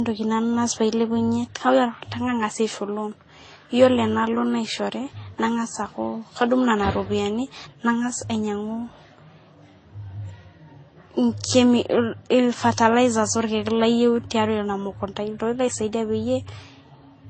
entoki naas pee ailepunye kadamu loan ore ena loan naishori neeku kadunu Nena ropiani nang'as ainyiang'u fertilizers orkeek layieu teina mukunda ai entokitin nisaidia pee